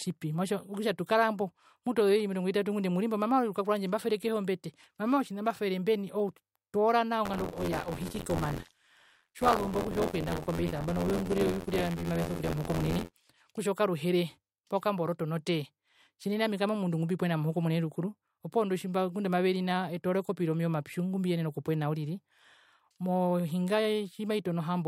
tjipi, muatje, okutja tukara mbo mutu ozoiri omirongo vitata ngunda murimbo, mamaa orukaku rwandje mbatwire kehi yombete, mamaa otjina mbatwire mbeni, otoora nao nganda iyaa, ohuikike omana, tjiwazumbo okutja ookuyenda kokombeisa nambano oveungurire ovikurya mbimavesokuria muhukomunene, okutja okaruhere poo okamboroto no tee. Tjinene ami kaami omundu ngumbipwena muhukomunene rukuru, opuwo ndi tjimba ngunda amaveri nao etoora ekopi romeva omapiu ongumbiyenena okupwena uriri. Mohinga, tjimaikatona